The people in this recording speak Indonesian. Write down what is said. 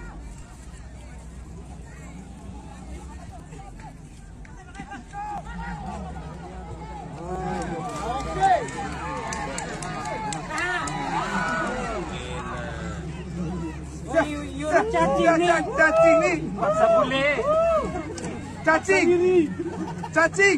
Cacing nih. Cacing nih. Paksa boleh. Cacing. Cacing.